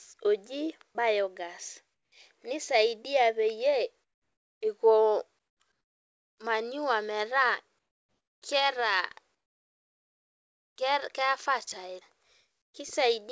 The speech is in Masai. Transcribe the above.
oji biogas nisaidia peyie iko manure meta keeta ke fast keisaidia